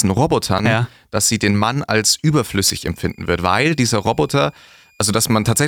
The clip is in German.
Robotern, ja. dass sie den Mann als überflüssig empfinden wird, weil dieser Roboter also, dass man tatsächlich